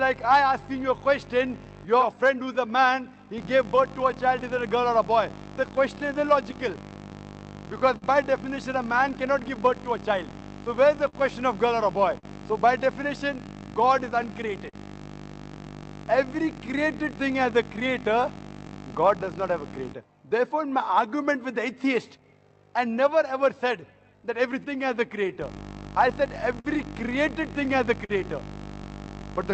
like I asking you a question. Your friend who's a man, he gave birth to a child, either a girl or a boy. The question is illogical. Because by definition, a man cannot give birth to a child. So where's the question of girl or a boy? So by definition, God is uncreated. Every created thing has a creator. God does not have a creator. Therefore, my argument with the atheist, I never ever said that everything has a creator. I said every created thing has a creator. But the